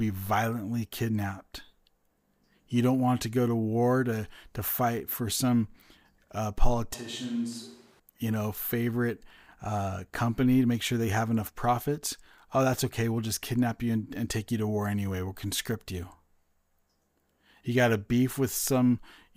be violently kidnapped. You don't want to go to war to to fight for some uh, politician's you know favorite uh, company to make sure they have enough profits. Oh, that's okay. We'll just kidnap you and, and take you to war anyway. We'll conscript you. You got a beef with some